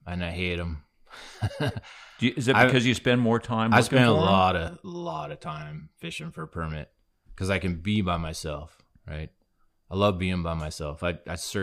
and I hate them. you, is it because I, you spend more time? I spend a lot of lot of time fishing for permit because I can be by myself. Right. I love being by myself. I, I search